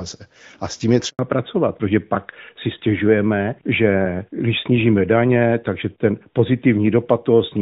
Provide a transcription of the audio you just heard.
A s tím je třeba pracovat, protože pak si stěžujeme, že když snížíme daně, takže ten pozitivní dopad toho